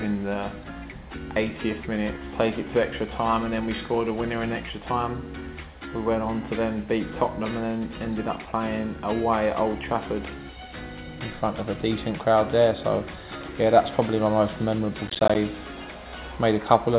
in the 80th minute to take it to extra time, and then we scored a winner in extra time. We went on to then beat Tottenham and then ended up playing away at Old Trafford in front of a decent crowd there. So yeah, that's probably my most memorable save. Made a couple